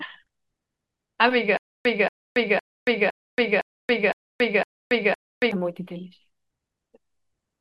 amiga, é muito inteligente.